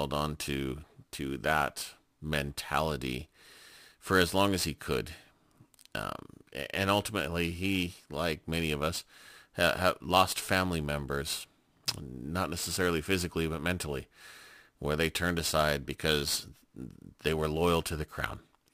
on to to that mentality for as long as he could. Um, and ultimately, he, like many of us, ha- ha- lost family members, not necessarily physically, but mentally, where they turned aside because they were loyal to the crown.